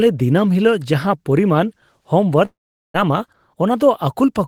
ᱫᱤᱱᱟᱹᱢ ᱦᱤᱞᱳᱜ ᱡᱟᱦᱟᱸ ᱯᱚᱨᱤᱢᱟᱱ ᱦᱳᱢᱣᱳᱨᱠ ᱧᱟᱢᱟ ᱚᱱᱟ ᱫᱚ ᱟᱹᱠᱩᱞ